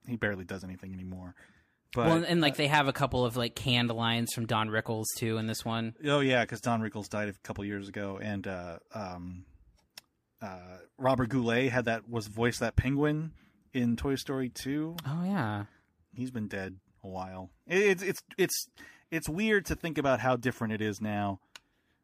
he barely does anything anymore. But, well, and like uh, they have a couple of like canned lines from Don Rickles too in this one. Oh yeah, because Don Rickles died a couple years ago, and uh, um, uh, Robert Goulet had that was voiced that penguin in Toy Story two. Oh yeah, he's been dead a while. It, it's it's it's it's weird to think about how different it is now